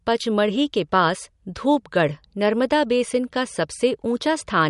पचमढ़ी के पास धूपगढ़, नर्मदा बेसिन का सबसे ऊँचा स्थान